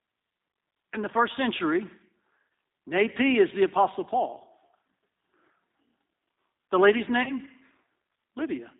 in the first century, and AP is the Apostle Paul. The lady's name? Lydia.